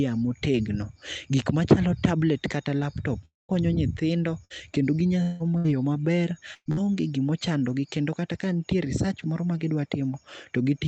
motegno. Gik machalo machalo tablet kata laptop makonyo nyithindo, kendo ginyalo somo eyo maber maonge gima ochandogi. Kata ka nitie research m,oro ma gidwa timo to gitimo